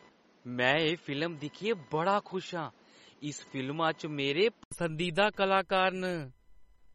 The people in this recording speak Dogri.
में एह् फिल्म दिक्खियै बड़ा खुश आं। इस फिल्मा च मेरे पसंदीदा कलाकार न।